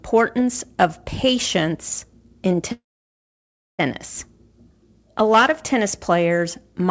importance of patience in tennis. A lot of tennis players,